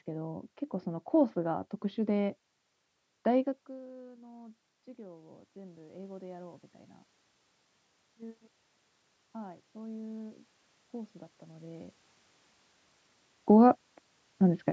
けど、結構そのコースが特殊で、大学の授業を全部英語でやろうみたいな、いうはい、そういうコースだったので、語学、なんですか